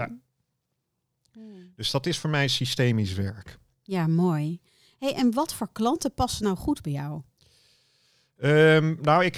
Dus dat is voor mij systemisch werk. Ja, mooi. Hey, en wat voor klanten passen nou goed bij jou? Ehm, nou, ik